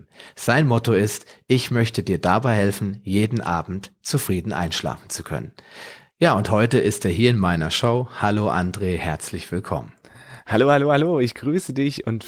Sein Motto ist, ich möchte dir dabei helfen, jeden Abend zufrieden einschlafen zu können. Ja, und heute ist er hier in meiner Show. Hallo André, herzlich willkommen. Hallo, hallo, hallo, ich grüße dich und